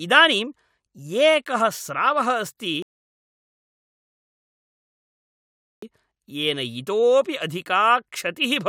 इदानीं एकः स्रावः अस्ति येन इतोऽपि अधिका क्षतिः